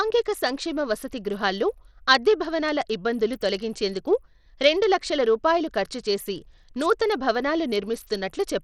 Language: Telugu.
సాంఘిక సంక్షేమ వసతిగృహాల్లో, అద్దెభవనాల ఇబ్బందులు తొలగించేందుకు, రెండు లక్షల రూపాయలు ఖర్చు చేసి, నూతన భవనాలు నిర్మిస్తున్నట్లు